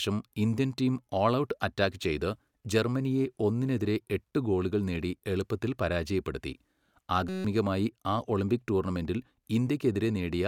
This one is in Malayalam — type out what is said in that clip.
ഇന്ത്യൻ ടീം ഓൾഔട്ട് അറ്റാക്ക് ചെയ്ത്, ജർമ്മനിയെ ഒന്നിനെതിരെ എട്ട് ഗോളുകൾ നേടി എളുപ്പത്തിൽ പരാജയപ്പെടുത്തി, ആകസ്മികമായി ആ ഒളിമ്പിക് ടൂർണമെന്റിൽ ഇന്ത്യക്കെതിരെ നേടിയ